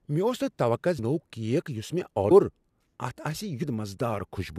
مےٚ اوس نہٕ توقع نوٚو کیک یُس مےٚ آرڈر کوٚر اتھ آسِہ مزٕ دار خوشبو۔